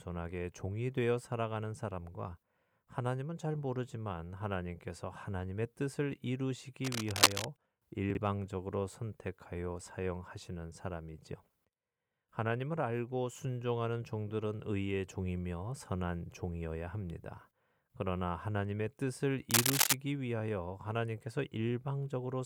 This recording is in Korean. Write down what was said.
겸손하게 종이 되어 살아가는 사람과 하나님은 잘 모르지만 하나님께서 하나님의 뜻을 이루시기 위하여 일방적으로 선택하여 사용하시는 사람이지 하나님을 알고 순종하는 종들은 의의 종이며 선한 종이어야 합니다. 그러나 하나님의 뜻을 이루시기 위하여 하나님께서 일방적으로